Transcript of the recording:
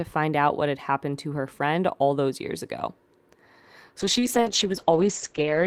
find out what had happened to her friend all those years ago. So she said she was always scared